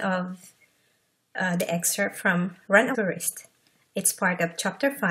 of uh, the excerpt from Runaway Tourist. It's part of Chapter 5